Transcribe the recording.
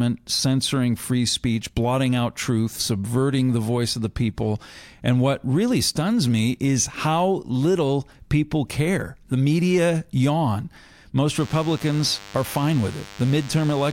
censoring free speech, blotting out truth, subverting the voice of the people. And what really stuns me is how little people care. The media yawn. Most Republicans are fine with it. The midterm